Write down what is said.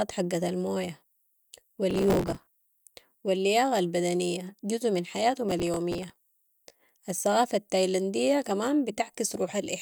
حقت الموية و اليوغا و اللياقة البدنية جزو من حياتهم اليومية، الثقافة التايلاندية كمان بتعكس روح